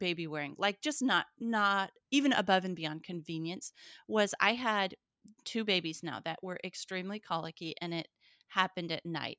baby wearing, like just not not even above and beyond convenience, was I had two babies now that were extremely colicky, and it happened at night.